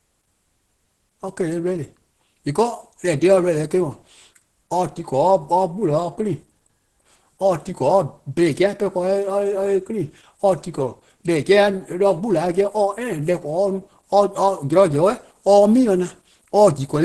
or se-' ready. Because deh :eh :korn-a dhih or se-a ready eh-: 'dhu, or se ti :korn or 'ye 'de 'gbu 'di-dih clean, or se ti :korn bhee 'jeh a 'pehn ken or 'ye-eh clean, 'de 'gbu-a 'jeh or se :koan: :korn or 'ye 'de no-dih, :mor zorn zen or 'ye 'mi ken :na, or 'ye 'de :jii-kornu+